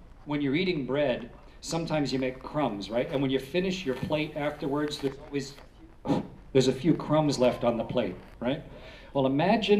when you're eating bread, sometimes you make crumbs, right? And when you finish your plate afterwards, there's always there's a few crumbs left on the plate, right? Well, imagine